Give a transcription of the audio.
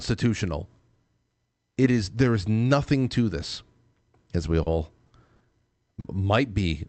constitutional. It is there is nothing to this, as we all might be